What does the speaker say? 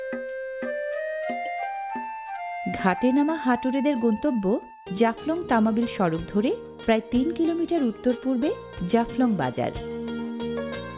ঘাটে নামা হাটুরেদের গন্তব্য জাফলং তামাবিল সড়ক ধরে প্রায় তিন কিলোমিটার উত্তর পূর্বে জাফলং বাজার